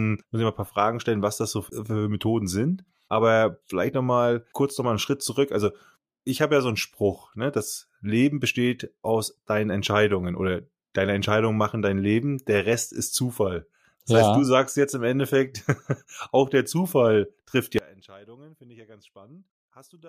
muss ich mal ein paar Fragen stellen, was das so für Methoden sind. Aber vielleicht nochmal kurz nochmal einen Schritt zurück. Also ich habe ja so einen Spruch, ne? Das Leben besteht aus deinen Entscheidungen oder deine Entscheidungen machen dein Leben, der Rest ist Zufall. Das ja. heißt, du sagst jetzt im Endeffekt, auch der Zufall trifft ja